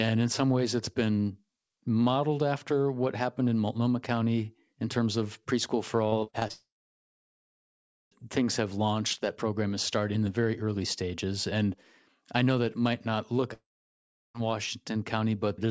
And in some ways, it's been modeled after what happened in Multnomah County in terms of preschool for all passing things have launched that program is starting in the very early stages and i know that might not look washington county but there's